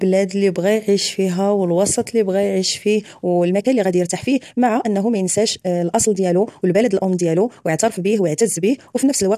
البلاد اللي بغا اعيش فيها و الوسط اللي بغا اعيش فيه و المكان اللي غادي ارتاح فيه مع انه مينساش الاصل ديالو البلد الام ديالو وعتارف بيه واعتز بيه و فنفس الوقت